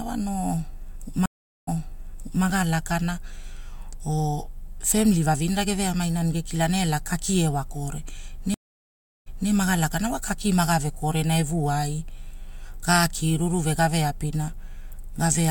mo, maga lakana wo femili vainera eveamina ne gekilana, elaka kaki ewa kori. Ne maga lakana kaka magave korena wa evuai, kaki ruruve gave gapina gave